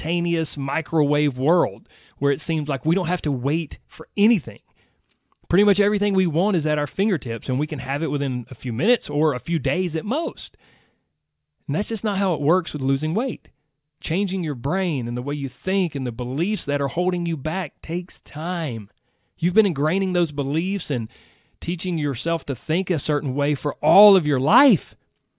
instantaneous microwave world where it seems like we don't have to wait for anything. Pretty much everything we want is at our fingertips and we can have it within a few minutes or a few days at most. And that's just not how it works with losing weight. Changing your brain and the way you think and the beliefs that are holding you back takes time. You've been ingraining those beliefs and teaching yourself to think a certain way for all of your life.